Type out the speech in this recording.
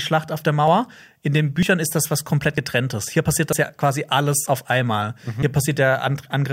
Schlacht auf der Mauer. In den Büchern ist das was komplett getrenntes. Hier passiert das ja quasi alles auf einmal. Mhm. Hier passiert der An Angriff